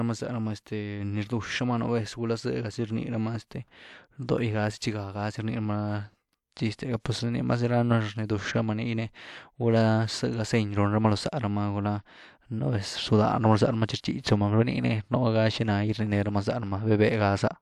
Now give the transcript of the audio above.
rama zárama, este ni rduwx rama nú vez, gulá zëgá zy rni ramá este doygá zy txigá zy rníramá chiste, pues zy ni rnia mas que nada ni rdux ramaá ní ni, gulá zëgá zeny ni run ramá ló zá rama gulá nú vez rzudán rama loh zá rama txi rtxitx rama, ra niní nú ga xinná gy rack néh ramá zá rmá ma, veh-veh gá zá.